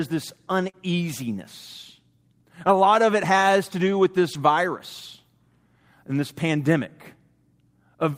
is this uneasiness. A lot of it has to do with this virus in this pandemic of